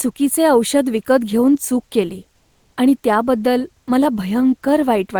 चुकीचे औषध विकत घेऊन चूक केली आणि त्याबद्दल मला भयंकर वाईट